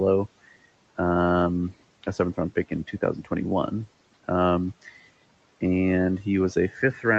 Buffalo, um, a seventh round pick in 2021. Um, and he was a fifth